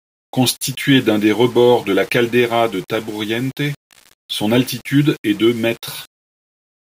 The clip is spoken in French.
Constitué d'un des rebords de la caldeira de Taburiente, son altitude est de mètres.